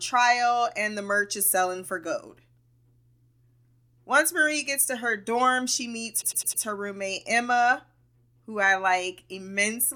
trial, and the merch is selling for gold. Once Marie gets to her dorm, she meets her roommate Emma, who I like immensely